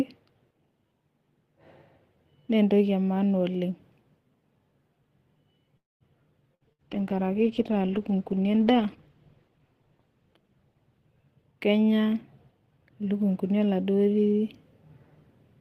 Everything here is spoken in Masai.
naa entoki emaana oleng. tenkaraki kitaa lukunkuni. edaa. kenya oladuoo riri